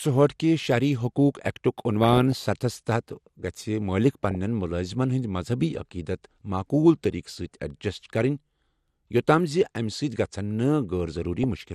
ژُہٲٹھ کہ شہری حقوق ایکٹک عنوان ستھَ ہس مُطٲبِق گٔژھۍ مٲلک پننٮ۪ن مُلٲزمَن ہُنٛد مذہبی عقیٖدت 'معقوٗل طٔریٖقہٕ سۭتۍ ایڈجسٹ' کرٕنۍ یۄتتھ تام زِ اَمہِ سۭتۍ گژھن نہٕ'غٲر ضروٗری